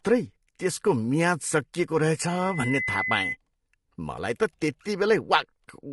मात्रै त्यसको मियाद सकिएको रहेछ भन्ने थाहा पाएँ। मलाई त त्यतिबेलै वाकवाकी